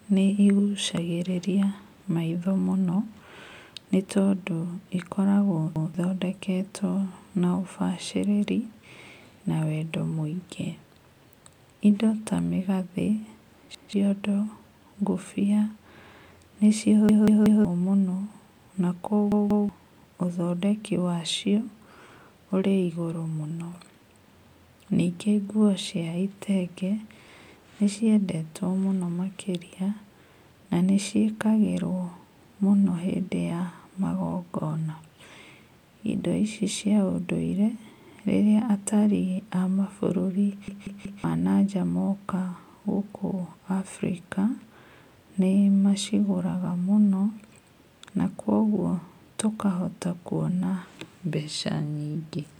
nĩ igũcagĩrĩria maitho mũno, nĩtondũ ikoragwo ithondeketwo na ũbacĩrĩri na wendo mũingĩ. Indo tamĩgathĩ, ciondo, ngũbia, nĩ cihũthagĩrwo mũno nakoguo ũthondeki wacio, ũrĩ igũrũ mũno. Ningĩ nguo cia itenge, nĩciendetwo mũno makĩria, na nĩ ciĩkagĩrwo mũno hĩndĩ yagongona. Indo ici cia ũndũire, rĩrĩa atari a mabũrũri ma nanja moka gũkũ Africa, nĩmacigũraga mũno, na kuoguo tũkahota kuona mbeca nyingĩ.